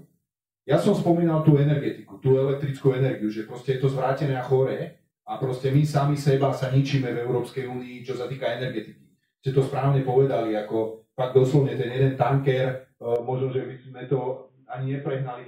Ja som spomínal tú energetiku, tú elektrickú energiu, že proste je to zvrátené a choré a proste my sami seba sa ničíme v Európskej únii, čo sa týka energetiky. Ste to správne povedali, ako fakt doslovne ten jeden tanker, e, možno, že by sme to ani neprehnali,